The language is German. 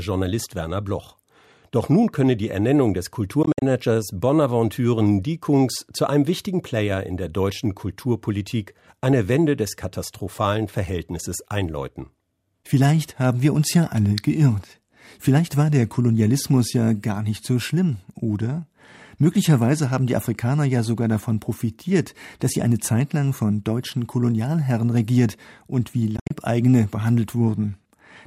Journalist Werner Bloch. Doch nun könne die Ernennung des Kulturmanagers Bonaventuren Dikungs zu einem wichtigen Player in der deutschen Kulturpolitik eine Wende des katastrophalen Verhältnisses einläuten. Vielleicht haben wir uns ja alle geirrt. Vielleicht war der Kolonialismus ja gar nicht so schlimm, oder? Möglicherweise haben die Afrikaner ja sogar davon profitiert, dass sie eine Zeit lang von deutschen Kolonialherren regiert und wie Leibeigene behandelt wurden.